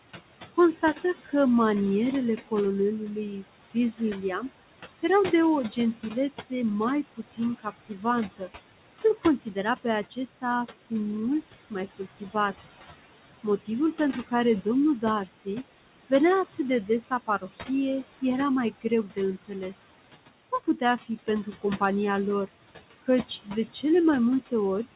constată că manierele colonelului Fitzwilliam erau de o gentilețe mai puțin captivantă, îl considera pe acesta cu mult mai cultivat – Motivul pentru care domnul Darcy venea atât de des la parohie era mai greu de înțeles. Nu putea fi pentru compania lor, căci de cele mai multe ori